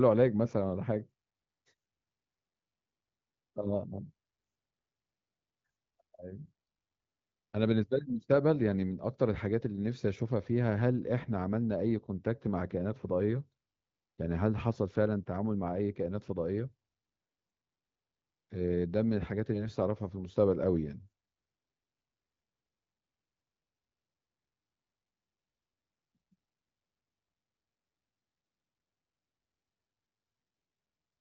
له علاج مثلا ولا حاجه اه انا بالنسبه لي المستقبل يعني من اكتر الحاجات اللي نفسي اشوفها فيها هل احنا عملنا اي كونتاكت مع كائنات فضائيه يعني هل حصل فعلا تعامل مع اي كائنات فضائيه آه، ده من الحاجات اللي نفسي اعرفها في المستقبل قوي يعني